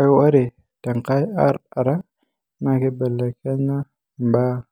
Kake ore tenkae ara naa keibelekenya imbaa